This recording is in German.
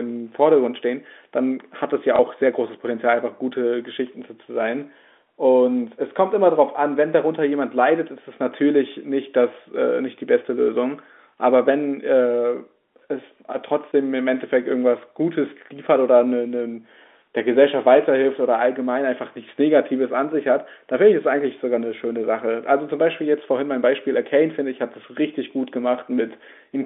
im Vordergrund stehen, dann hat das ja auch sehr großes Potenzial, einfach gute Geschichten zu, zu sein. Und es kommt immer darauf an, wenn darunter jemand leidet, ist es natürlich nicht das, äh, nicht die beste Lösung. Aber wenn äh, es trotzdem im Endeffekt irgendwas Gutes liefert oder ne, ne, der Gesellschaft weiterhilft oder allgemein einfach nichts Negatives an sich hat, da finde ich es eigentlich sogar eine schöne Sache. Also zum Beispiel jetzt vorhin mein Beispiel Arcane, finde ich, hat das richtig gut gemacht mit